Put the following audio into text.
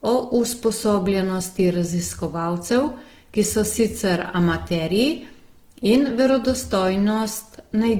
o usposobljenosti raziskovalcev, ki so sicer amaterji, in verodostojnost